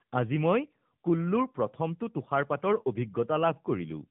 আজি মই কুল্লুৰ প্ৰথমটো তুষাৰপাতৰ অভিজ্ঞতা লাভ কৰিলোঁ